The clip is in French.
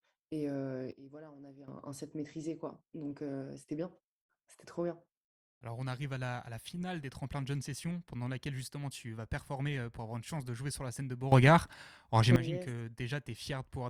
euh, et, voilà, on avait un, set maîtrisé, quoi. Donc euh, c'était bien, c'était trop bien. Alors on arrive à la, finale des tremplins de jeunes sessions, pendant laquelle justement tu vas performer euh, pour avoir une chance de jouer sur la scène de Beauregard. Alors j'imagine que déjà tu es fier de pouvoir